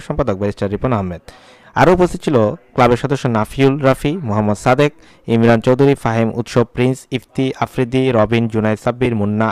সম্পাদক ব্যারিস্টার রিপন আহমেদ আরও উপস্থিত ছিল ক্লাবের সদস্য নাফিউল রাফি মোহাম্মদ সাদেক ইমরান চৌধুরী ফাহিম উৎসব প্রিন্স ইফতি আফ্রিদি রবিন জুনাই সাব্বির মুন্না